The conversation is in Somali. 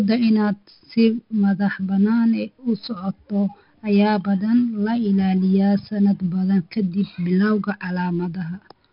inaad si madaxbanaan u socoto ayaa badanaa la ilaaliyaa sanado badan ka dib bilawga calaamadaha.